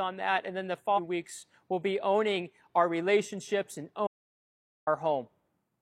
on that. And then the following weeks will be owning our relationships and our home.